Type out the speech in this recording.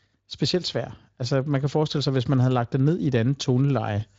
specielt svær. Altså, man kan forestille sig, hvis man havde lagt det ned i et andet toneleje,